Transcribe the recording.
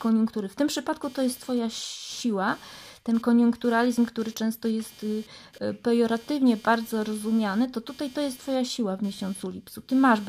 koniunktury. W tym przypadku to jest Twoja siła, ten koniunkturalizm, który często jest y, e, pejoratywnie bardzo rozumiany, to tutaj to jest Twoja siła w miesiącu lipcu. Ty masz